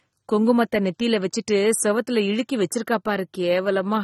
குங்குமத்த நெத்தில வெச்சுட்டு செவுத்துல இழுக்கி வெச்சிருக்காப் பாரு, கேவலமா.